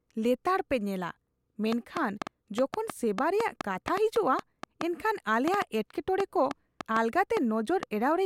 ᱞᱮᱛᱟᱲ ᱯᱮ ᱧᱮᱞᱟ, ᱢᱮᱱᱠᱷᱟᱱ ᱡᱚᱠᱷᱚᱱ ᱥᱮᱵᱟ ᱨᱮᱭᱟᱜ ᱠᱟᱛᱷᱟ ᱦᱤᱡᱩᱜᱼᱟ ᱮᱱᱠᱷᱟᱱ ᱟᱞᱮᱭᱟᱜ ᱮᱴᱠᱮᱴᱚᱲᱮ ᱠᱚ ᱟᱞᱜᱟ ᱛᱮ ᱱᱚᱡᱚᱨ ᱮᱲᱟᱣ